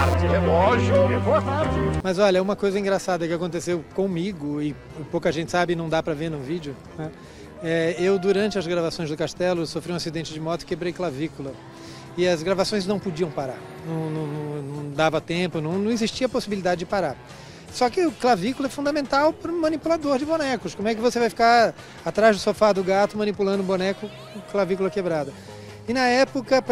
tarde, relógio. Boa tarde. Mas olha, uma coisa engraçada que aconteceu comigo e pouca gente sabe, não dá para ver no vídeo. Né? É, eu, durante as gravações do Castelo, sofri um acidente de moto e quebrei clavícula. E as gravações não podiam parar. Não, não, não, não dava tempo, não, não existia possibilidade de parar. Só que o clavículo é fundamental para o manipulador de bonecos. Como é que você vai ficar atrás do sofá do gato manipulando o boneco com clavícula quebrada? E na época, para